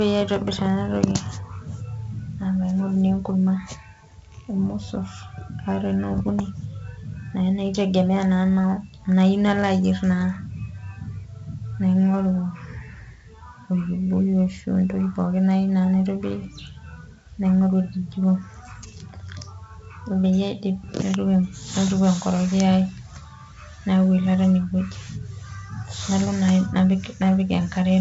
pee aitobir ena toki naa pee aingoru naa enkurma ,iromosor ata tenaa ukoni naaji oitegemea enaa naayieu nalo ayier naa ,naingoru orkibuyu orashu entoki na nayieu naitobirie ,naingoru okijiko ore peyie aidip naituku erokiyo ai ,nayau eilata eneweji ,napik enkare